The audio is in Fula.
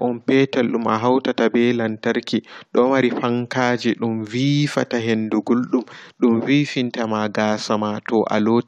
on petel dum ahautata ɓe lamtarki domari fankaji dum veefata hendu guldum dum veefintama gasama toa